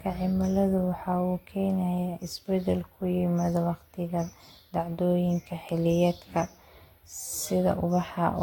cimiladu waxa uu keenayaa isbeddel ku yimaada wakhtiga dhacdooyinka xilliyeedka, sida ubaxa